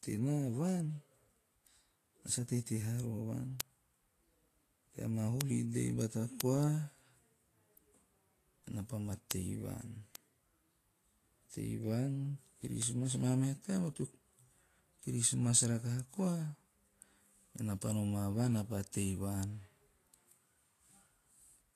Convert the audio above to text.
tenaa vaan, naa sa teitei haa roho vaan. Tea maa holiday bata koa, na pa ma tei vaan. Tei vaan, 'krismas' maa meha taem teo krismas rakaha koa, nam pa nomaa vaan na pa ma tei vaan.